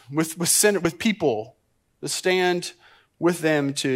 with, with, sin, with people, to stand with them